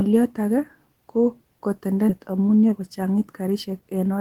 ngolyot age, ko kotendendenit oret amu yae kochangit karishek eng